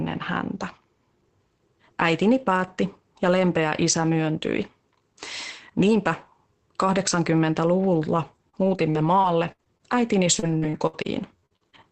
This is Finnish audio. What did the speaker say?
ennen häntä. Äitini päätti ja lempeä isä myöntyi. Niinpä 80-luvulla muutimme maalle, äitini synnyin kotiin.